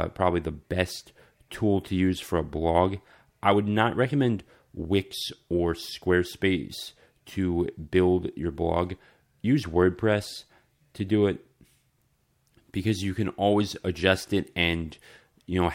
probably the best tool to use for a blog. I would not recommend Wix or Squarespace to build your blog. Use WordPress to do it because you can always adjust it and you know,